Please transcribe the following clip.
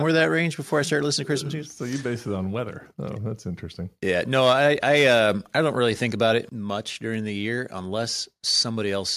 that range before I start listening to Christmas music. So you base it on weather. Oh, that's interesting. Yeah. No, I I um I don't really think about it much during the year unless somebody else